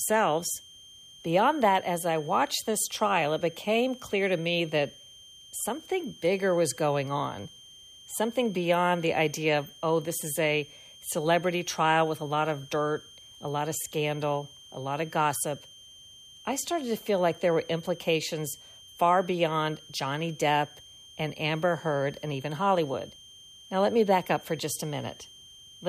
themselves. Beyond that, as I watched this trial, it became clear to me that something bigger was going on, something beyond the idea of, oh, this is a celebrity trial with a lot of dirt, a lot of scandal, a lot of gossip. I started to feel like there were implications far beyond Johnny Depp and Amber Heard and even Hollywood. Now, let me back up for just a minute.